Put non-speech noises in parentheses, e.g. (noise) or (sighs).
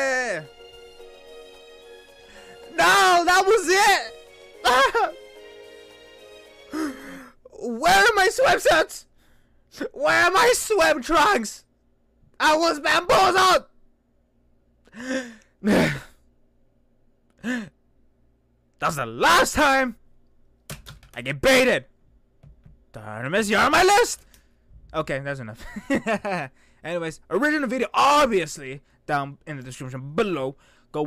No, that was it! (laughs) Where are my swimsuits? Where are my swim trunks? I was bamboozled! (sighs) That's the last time I get baited! Artemis, you're on my list! Okay, that's enough. (laughs) Anyways, original video, obviously, down in the description below. Go